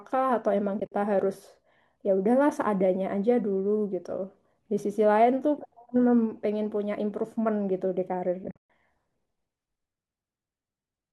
kah atau emang kita harus ya udahlah seadanya aja dulu gitu di sisi lain tuh pengen mem- pengen punya improvement gitu di karir